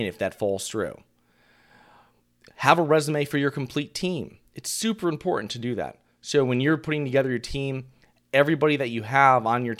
if that falls through. Have a resume for your complete team. It's super important to do that. So when you're putting together your team, everybody that you have on your